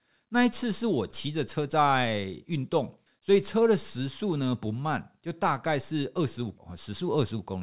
那一次是我骑着车在运动。所以车的时速呢不慢，就大概是二十五，时速二十五公